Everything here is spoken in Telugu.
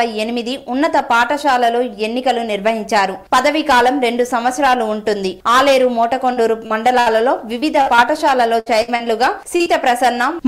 ఎనిమిది ఉన్నత పాఠశాలలో ఎన్నికలు ఎన్నికలు నిర్వహించారు పదవి కాలం రెండు సంవత్సరాలు ఉంటుంది ఆలేరు మోటకొండూరు మండలాలలో వివిధ పాఠశాలలో చైర్మన్లుగా సీత ప్రసన్న